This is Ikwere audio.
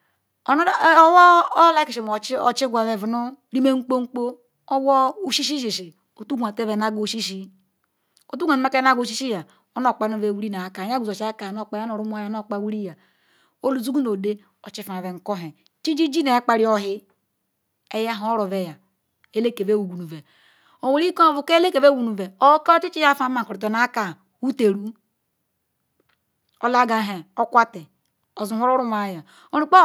ya bu ochichi nu okuru masi rummon nkpa nu mkpon nkpon chiji belaji okuku rumu mayo oro owerikin obo oro be wotana or ke oji aker